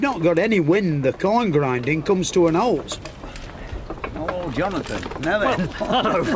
not got any wind, the corn grinding comes to an halt. Oh, Jonathan. Now then. Well, hello,